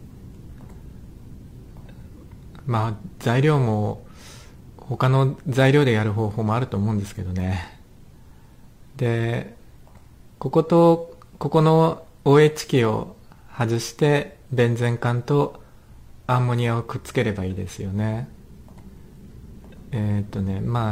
まあ、材料も、他の材料でやる方法もあると思うんですけどね。で、こことここの OH 基を外してベンゼン管とアンモニアをくっつければいいですよね。えっ、ー、とねま